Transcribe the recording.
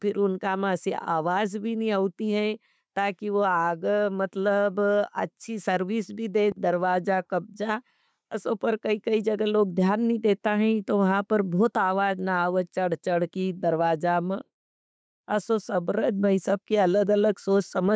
फिर उनका में अशी आवाज भी नी आओती हैं। ताकि वो आग, मतलब अच्छी सर्विस भी देत। दरवाज़ कब्जा ओसी पर कई कई जगह ध्यान नी देता तो वहाँ पर बहुत अवाज आवत। चार चार की दरवाज़ा मा। सबरन मा सबकी अलग अलग सोच समझ